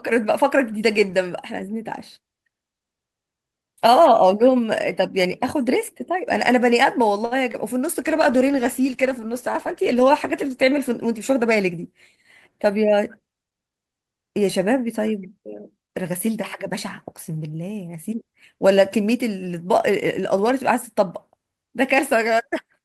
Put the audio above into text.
فكرة بقى فكرة جديدة جدا بقى احنا عايزين نتعشى اه اقول لهم طب يعني اخد ريسك طيب انا انا بني ادمه والله يا جماعه وفي النص كده بقى دورين غسيل كده في النص عارفه انت اللي هو الحاجات اللي بتتعمل في... وانت مش واخده بالك دي طب يا يا شباب طيب الغسيل ده حاجه بشعه اقسم بالله غسيل ولا كميه الاطباق الادوار اللي بتبقى عايزه تطبق ده كارثه يا جماعه